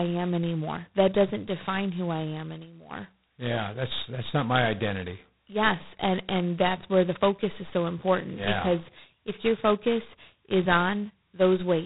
am anymore. That doesn't define who I am anymore. Yeah, that's that's not my identity. Yes, and and that's where the focus is so important yeah. because if your focus is on those weights,